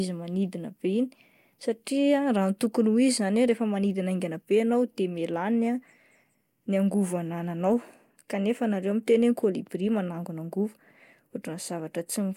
manidina be iny satria raha ny tokony ho izy ,izany hoe rehefa manidina haingana be ianao de mia lany ah ny angovo anananao kanefa nareo miteny hoe ny kôlibria manangona angovo, ohatran'ny zavatra tsy